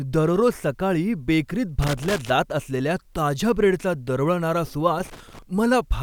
दररोज सकाळी बेकरीत भाजल्या जात असलेल्या ताज्या ब्रेडचा दरवळणारा सुवास मला फार